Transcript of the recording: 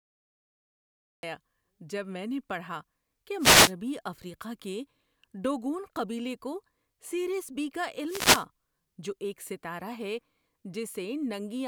گیا جب میں نے پڑھا کہ مغربی افریقہ کے ڈوگون قبیلے کو سیریس بی کا علم تھا، جو ایک ستارہ ہے جسے ننگی